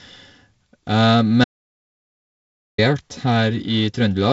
isolert her i Trøndelag.